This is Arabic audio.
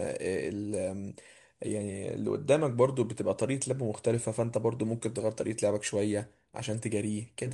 ال آم، يعني اللي قدامك برضه بتبقى طريقه لعبه مختلفه فانت برضه ممكن تغير طريقه لعبك شويه عشان تجاريه كده